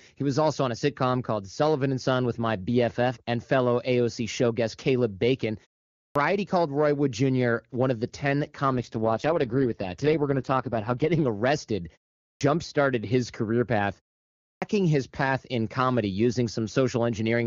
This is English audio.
He was also on a sitcom called Sullivan and Son with my BFF and fellow AOC show guest Caleb Bacon. Variety called Roy Wood Jr. one of the 10 comics to watch. I would agree with that. Today, we're going to talk about how getting arrested jump started his career path hacking his path in comedy using some social engineering